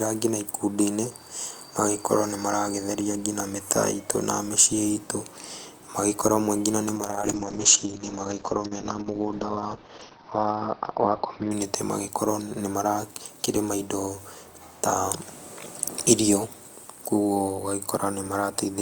nginya ikundi-inĩ, magagĩkorwo nĩ maratheria nginya mĩtaa itũ na mĩciĩ itũ, magagĩkorwo amwe nginya nĩ mararĩma mĩciĩ-inĩ, magagĩkorwo mena mũgũnda wa wa community magagĩkorwo nĩ marakĩrĩma indo ta irio koguo ũgagĩkora nĩ marateithĩrĩria